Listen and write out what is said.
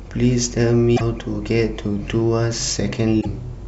Please Tell Me How to get to Tuas Second LINK